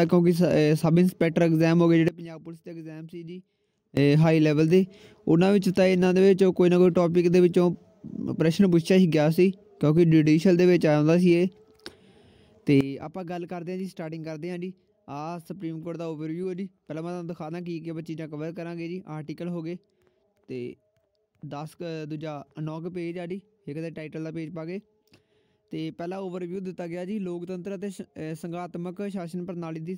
ਕਿਉਂਕਿ sub inspector exam ਹੋ ਗਏ ਜਿਹੜੇ ਪੰਜਾਬ ਪੁਲਿਸ ਦੇ ਐਗਜ਼ਾਮ ਸੀ ਜੀ ਹਾਈ ਲੈਵਲ ਦੇ ਉਹਨਾਂ ਵਿੱਚ ਤਾਂ ਇਹਨਾਂ ਦੇ ਵਿੱਚ ਕੋਈ ਨਾ ਕੋਈ ਟੌਪਿਕ ਦੇ ਵਿੱਚੋਂ ਪ੍ਰਸ਼ਨ ਪੁੱਛਿਆ ਹੀ ਗਿਆ ਸੀ ਕਿਉਂਕਿ ਜੁਡੀਸ਼ੀਅਲ ਦੇ ਵਿੱਚ ਆਉਂਦਾ ਸੀ ਇਹ ਤੇ ਆਪਾਂ ਗੱਲ ਕਰਦੇ ਹਾਂ ਜੀ ਸਟਾਰਟਿੰਗ ਕਰਦੇ ਹਾਂ ਜੀ ਆ ਸੁਪਰੀਮ ਕੋਰਟ ਦਾ ਓਵਰਵਿਊ ਹੈ ਜੀ ਪਹਿਲਾਂ ਮੈਂ ਤੁਹਾਨੂੰ ਦਿਖਾਦਾ ਕੀ ਕੀ ਚੀਜ਼ਾਂ ਕਵਰ ਕਰਾਂਗੇ ਜੀ ਆਰਟੀਕਲ ਹੋ ਗਏ ਤੇ 10 ਦੂਜਾ 9 ਪੇਜ ਆ ਜੀ ਇੱਕ ਦਾ ਟਾਈਟਲ ਦਾ ਪੇਜ ਪਾ ਕੇ ਤੇ ਪਹਿਲਾ ਓਵਰਵਿਊ ਦਿੱਤਾ ਗਿਆ ਜੀ ਲੋਕਤੰਤਰ ਅਤੇ ਸੰਗਾਤਮਕ ਸ਼ਾਸਨ ਪ੍ਰਣਾਲੀ ਦੀ